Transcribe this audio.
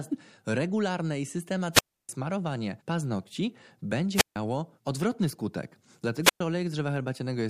regularne i systematyczne smarowanie paznokci będzie miało odwrotny skutek, dlatego że olejek drzewa herbacianego jest